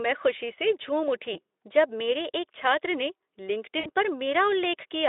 मैं ख़ुशी से झूम उठी जब मेरे एक छात्र ने लिंक्डइन पर मेरा उल्लेख किया।